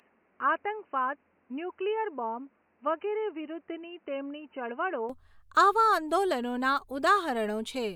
આંતકવાદ, nuclear bomb વગેરે વિરુદ્ધની તેમની ચળવળો આવાં આંદોલનોના ઉદાહરણો છે.